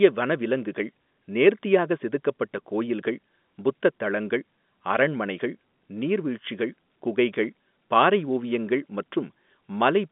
வனவிலங்குகள், நேர்த்தியாக செதுக்கப்பட்ட கோயில்கள், புத்த தளங்கள், அரண்மனைகள், நீர்வீழ்ச்சிகள், குகைகள், பாறை ஓவியங்கள் மற்றும் மலை